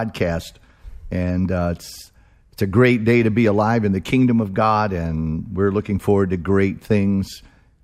podcast. And uh, it's it's a great day to be alive in the kingdom of God, and we're looking forward to great things.